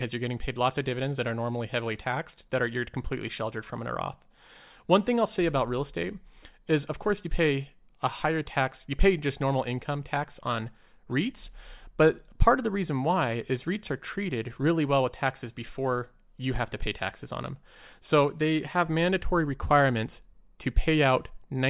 you're getting paid lots of dividends that are normally heavily taxed that are you're completely sheltered from in a Roth. One thing I'll say about real estate is, of course, you pay a higher tax. You pay just normal income tax on REITs, but part of the reason why is REITs are treated really well with taxes before you have to pay taxes on them. So they have mandatory requirements to pay out